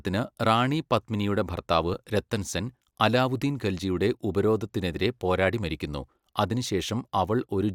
റാണി പത്മിനിയുടെ ഭർത്താവ് രത്തൻ സെൻ, അലാവുദ്ദീൻ ഖൽജിയുടെ ഉപരോധത്തിനെതിരെ പോരാടി മരിക്കുന്നു, അതിനുശേഷം അവൾ ഒരു